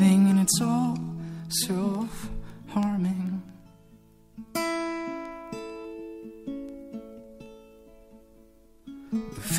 and it's all self harming. The